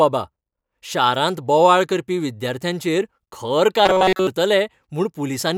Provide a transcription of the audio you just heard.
बाबा, शारांत बोवाळ करपी विद्यार्थ्यांचेर खर कारवाय करतले म्हूण पुलिसांनी